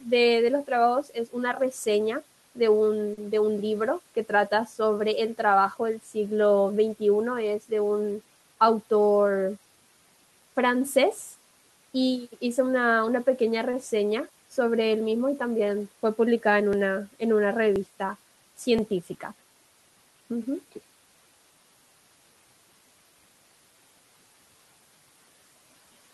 de, de los trabajos es una reseña de un, de un libro que trata sobre el trabajo del siglo veintiuno Es de un autor francés y hice una, una pequeña reseña sobre él mismo y también fue publicada en una, en una revista científica. Ujú.